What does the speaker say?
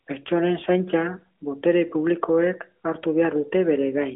Pertsonen zaintza botere publikoek hartu behar dute bere gain.